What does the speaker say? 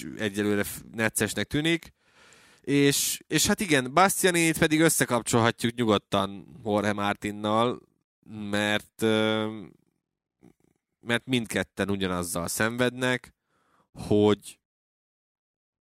egyelőre neccesnek tűnik. És, és hát igen, Bastianit pedig összekapcsolhatjuk nyugodtan Jorge Martinnal, mert, mert mindketten ugyanazzal szenvednek, hogy,